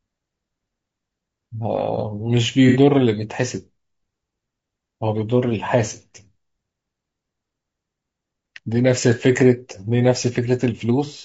آه، مش بيضر اللي بيتحسد هو بيضر الحاسد دي نفس الفكرة دي نفس فكرة الفلوس